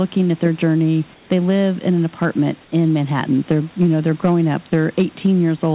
looking at their journey, they live in an apartment in Manhattan. They're, you know, they're growing up, they're 18 years